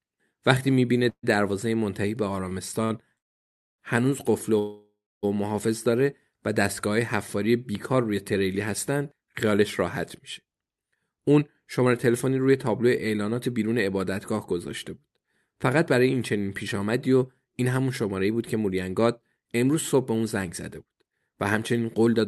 وقتی میبینه دروازه منتهی به آرامستان هنوز قفله و محافظ داره و دستگاه حفاری بیکار روی تریلی هستن خیالش راحت میشه. اون شماره تلفنی روی تابلو اعلانات بیرون عبادتگاه گذاشته بود. فقط برای این چنین پیش آمدی و این همون شماره ای بود که مولینگاد امروز صبح به اون زنگ زده بود. و همچنین قول داده